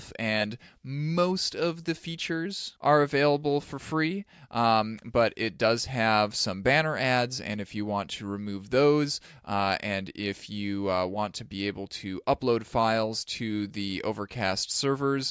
and most of the features are available for free, um, but it does have some banner ads. And if you want to remove those, uh, and if you uh, want to be able to upload files to the Overcast servers,